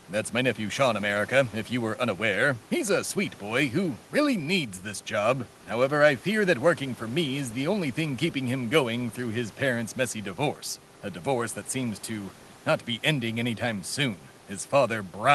That's my nephew, Shawn America, if you were unaware. He's a sweet boy who really needs this job. However, I fear that working for me is the only thing keeping him going through his parents' messy divorce. A divorce that seems to not be ending anytime soon. His father,